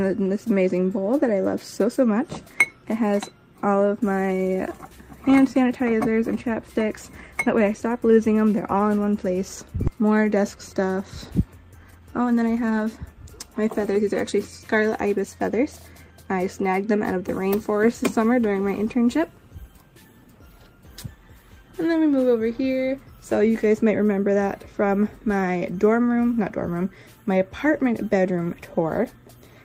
then this amazing bowl that I love so, so much. It has all of my hand sanitizers and chapsticks. That way I stop losing them. They're all in one place. More desk stuff. Oh, and then I have my feathers. These are actually scarlet ibis feathers. I snagged them out of the rainforest this summer during my internship. And then we move over here. So you guys might remember that from my dorm room, not dorm room, my apartment bedroom tour.